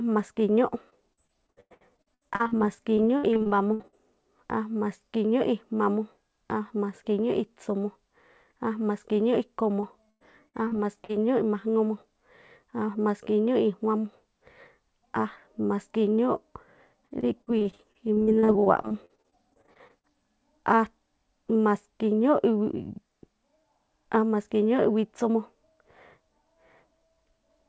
ajma̱ ski̱ñúꞌ, ajma̱ ski̱ñúꞌ i̱mbamu, ajma̱ ski̱ñúꞌ i̱jma̱mu, ajma̱ ski̱ñúꞌ itsu̱mu, ajma̱ ski̱ñúꞌ i̱khu̱mu, ajma̱ ski̱ñúꞌ i̱maŋumu, ajma̱ ski̱ñúꞌ i̱juanmu, ski̱ñúꞌ ríꞌkhui̱i̱ imijnagu̱waꞌmu, ajma̱ ski̱ñúꞌ iwiiꞌ, ajma̱ ski̱ñúꞌ i̱witsu mu.